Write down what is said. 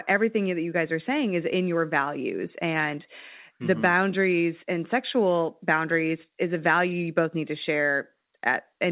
everything that you guys are saying is in your values and the mm-hmm. boundaries and sexual boundaries is a value you both need to share at, and